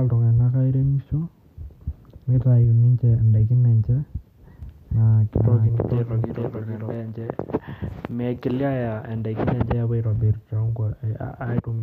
iltung'anak airemisho nitayu ninche indaikin enye naa kitoki ninche aitobirr endaa enye migili aaya indaikin enye aapuo aitobirr aitumiaa